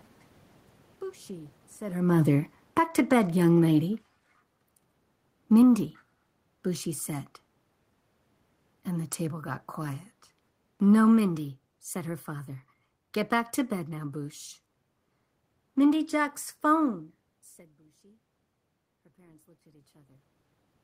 liked. Bushy, said her mother, back to bed, young lady. Mindy, Bushy said. And the table got quiet. No, Mindy, said her father. Get back to bed now, Boosh. Mindy Jack's phone, said Bushy. Her parents looked at each other. Mindy